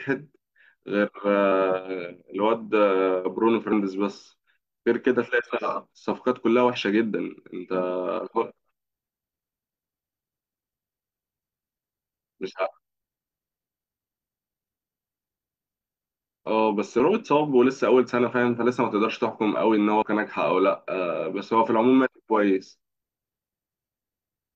نجحت غير آه، الواد آه، برونو فرنانديز بس غير كده تلاقي الصفقات كلها وحشة جدا انت مش ه- اه بس مزروع اتصاب ولسه اول سنة فاهم فلسه ما تقدرش تحكم قوي ان هو صفقة ناجحة او لا آه، بس هو في العموم ماشي كويس